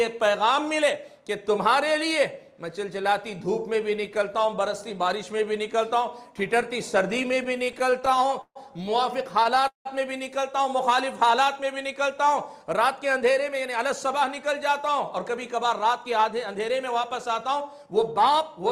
पैगाम मिले कि तुम्हारे लिए मैं चिलचिलाती धूप में भी निकलता हूँ बरसती बारिश में भी निकलता हूँ ठिठरती सर्दी में भी निकलता हूँ मुआफिक हालात में भी निकलता हूँ मुखालिफ हालात में भी निकलता हूँ रात के अंधेरे में यानी सबाह निकल जाता हूँ और कभी कभार रात के आधे अंधेरे में वापस आता हूँ वो बाप वो